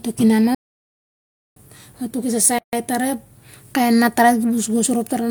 mato kinan ma mato kisasai tarep. Kai nanat tarai dit ki gosgos rop tar